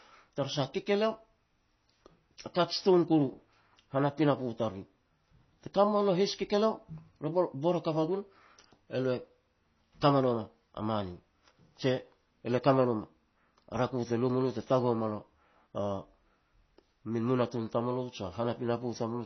tara sah ka jitoun koru han a pinapo tariri. Te ka me moa lo a heis kekeleo, le bor hakap a gul, e lo e ka me nom a mani, je le ka me nom a rako te lu mu te taguh moa lo min munatun tamu lo je han a pinapo tamulo